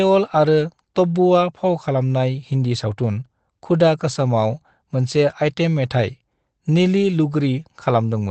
देवल आरो तब्बूआ फाव खालामनाय हिन्दी सावथुन खुदा कसमआव मोनसे आइटेम मेथाइ ("नीली लुगड़ी") खालामदोंमोन।